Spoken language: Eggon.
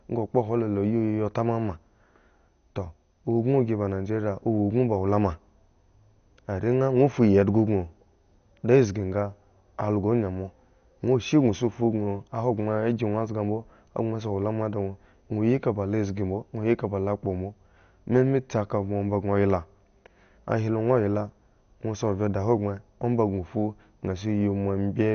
nga okpohwon lo oyinyiyi tama toh ubin gi ba anigeria owo kun ba owlama are nha gwo fu iyi dhgo kun la zgi nga anyi mo ŋwo shi gŋo si fu kuŋ ahosgbren kyu nha zga mbo hogbren si owlama ŋog ŋwo yi kaba lo zzgimbo ŋwo yii ka ba lo kpo mbo me me tse ka gŋo yla a hi lo ŋwo yla dwo si ovye di hogbren omba gŋo fu, nha si yi mo ibi